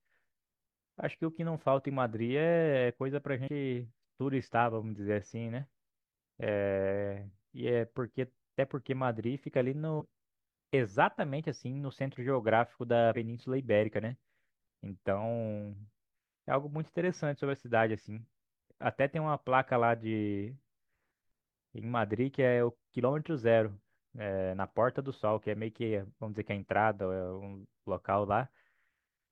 acho que o que não falta em Madrid é é coisa pra gente turistar, vamos dizer assim, né? É, e é porque até porque Madrid fica ali no exatamente assim no centro geográfico da Península Ibérica, né? Então, é algo muito interessante sobre a cidade assim. Até tem uma placa lá de em Madrid que é o quilômetro zero, é, na Porta do Sol, que é meio que, vamos dizer que é a entrada, é um local lá